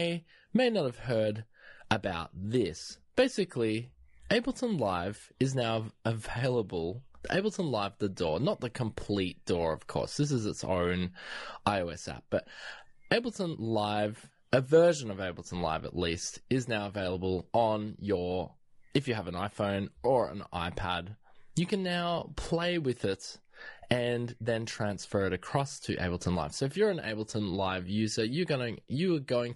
may not have heard about this. Basically, Ableton Live is now available. Ableton Live, the DAW, not the complete DAW, of course. This is its own iOS app, but Ableton Live, a version of Ableton Live at least, is now available on your if you have an iPhone or an iPad, you can now play with it and then transfer it across to Ableton Live. So if you're an Ableton Live user, you're going to, you are going